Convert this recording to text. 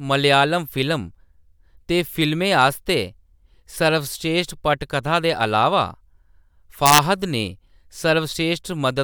Malayalam film ते फिल्में आस्तै सर्वश्रेश्ठ पटकथा दे अलावा, फ़ाहद ने सर्वश्रेश्ठ